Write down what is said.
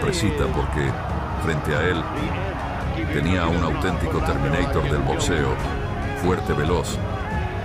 sorpresita porque, frente a él, tenía un auténtico Terminator del boxeo, fuerte, veloz